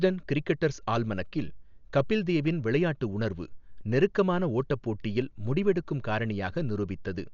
Cricketers ஆல்மனக்கில், கபில் தேவின் விளையாட்டு உணர்வு நெருக்கமான ஓட்டப் போட்டியில் முடிவெடுக்கும் காரணியாக நிரூபித்தது.